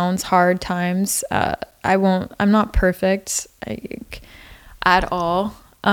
downs hard times uh, i won't i'm not perfect I, at all.